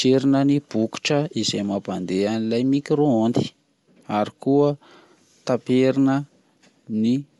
potserina ny bokotra izay mampadeha ilay micro-ondes ary koa taperina ny